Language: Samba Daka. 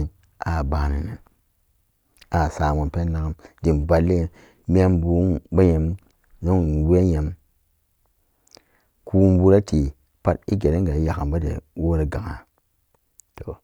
aban asamanpen dem vallin membu nyo bu nyam kokbu yan konbura te pat igeran ga iya ganade wo to